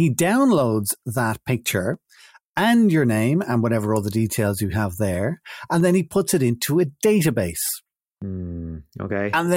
he downloads that picture and your name and whatever other details you have there. And then he puts it into a database. Mm, okay. And